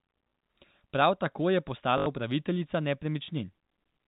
Prav tako je postala upraviteljica nepremičnin.